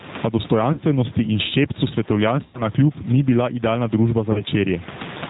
A dostojanstvenosti in ščepcu svetovljanstva navkljub ni bila idealna družba večerje.